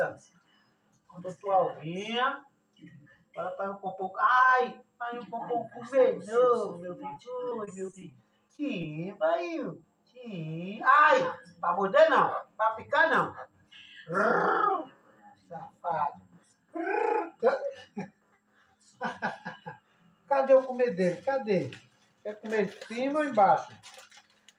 Quando tua alvinha. Para para um compor. Ai, para um compor comer. Não, meu filho. meu filho. Sim, vai. Sim. Ai, pra morder não. Pra picar não. cadê o dele Cadê? Quer comer de cima ou embaixo?